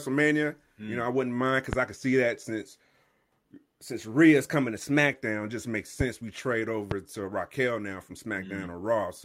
WrestleMania. Mm. You know, I wouldn't mind because I could see that since since Rhea's coming to SmackDown, just makes sense we trade over to Raquel now from SmackDown mm-hmm. or Raw. So